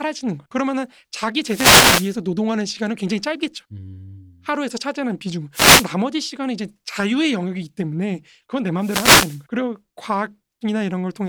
사라지는 거예요. 그러면은 자기 재생산을 위해서 노동하는 시간은 굉장히 짧겠죠. 음. 하루에서 차지하는 비중. 그럼 나머지 시간은 이제 자유의 영역이기 때문에 그건 내 마음대로 하면 되는 거예요. 그리고 과학 이나 이런 걸